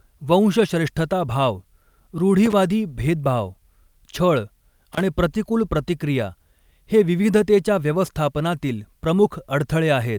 वंशश्रेष्ठताभाव रूढीवादी भेदभाव छळ आणि प्रतिकूल प्रतिक्रिया हे विविधतेच्या व्यवस्थापनातील प्रमुख अडथळे आहेत.